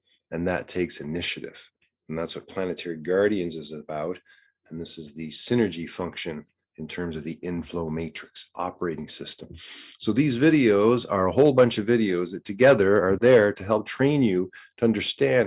And that takes initiative. And that's what Planetary Guardians is about. And this is the synergy function in terms of the inflow matrix operating system. So these videos are a whole bunch of videos that together are there to help train you to understand